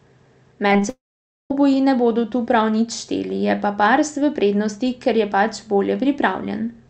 Medsebojni dvoboji ne bodo tu prav nič šteli, je pa Pars v prednosti, ker je pač bolje pripravljen.